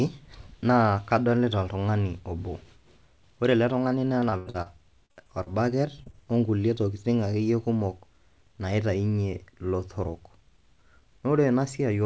naa kadolita oltung'ani obo ore ele tung'ani nenapita orbucket o nkulie tokitin akeyie kumok naitayunye ilotorok, naa ore ena siai